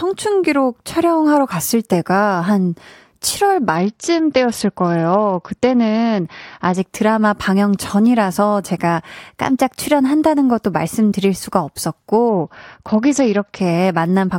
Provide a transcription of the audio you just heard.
청춘기록 촬영하러 갔을 때가 한 7월 말쯤 되었을 거예요. 그때는 아직 드라마 방영 전이라서 제가 깜짝 출연한다는 것도 말씀드릴 수가 없었고, 거기서 이렇게 만난